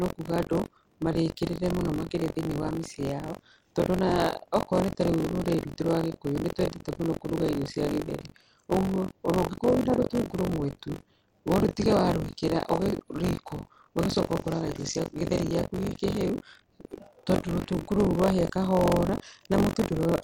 no kũga andũ marĩkĩrĩre mũno makĩrĩa thĩinĩ wa mĩciĩ yako tondũ okorwo nĩ ta rĩu rũrĩrĩ rwitũ rwa gĩkũyũ nĩ twendete mũno kũrũga irio cia gĩtheri, ũgũo ona ũngĩkorwo wĩna rũtungu rũmwe tũ ũtige warũĩkĩra riko ũgĩcoka ũkoraga gĩtheri gĩaku gĩkĩhĩu tondũ rũtungu rũu rwahĩa kahora